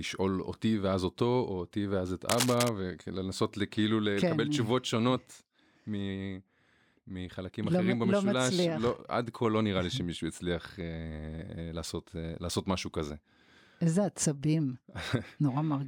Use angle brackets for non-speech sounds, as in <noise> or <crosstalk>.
לשאול אותי ואז אותו, או אותי ואז את אבא, ולנסות כאילו כן. לקבל כן. תשובות שונות. מ... מחלקים לא, אחרים לא במשולש, לא עד כה לא נראה לי שמישהו הצליח אה, אה, לעשות, אה, לעשות משהו כזה. איזה עצבים, <laughs> נורא